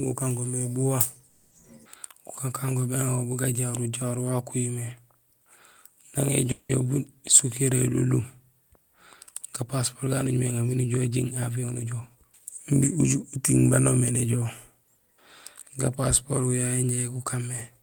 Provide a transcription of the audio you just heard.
gukaan go mé bu wa; gukakaan go béŋa go bu gajahoor; ujahoor wa kuhimé nang éjoow bun ésuk yara élunlum, ga paaseport nuñumé éŋaar miin ujoow ujiiŋ avion miinujoow imbi uju utiiŋ baan noomé néjoow ga passeport yo yayé yan inja gukaan mé;